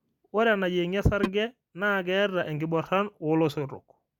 ore enaiyiengi osarge na keeta enkiboran oo loisotok